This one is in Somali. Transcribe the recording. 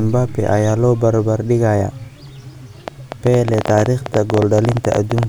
Mbappe ayaa la barbar dhigaya Pele taariikhda gool dhalinta aduunka